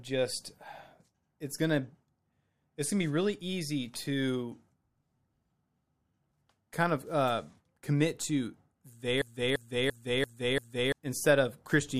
just, it's going to it's gonna be really easy to kind of uh, commit to their instead of Christianity,